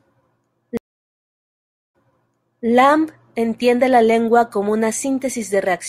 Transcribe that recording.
Lamb entiende la lengua como una síntesis de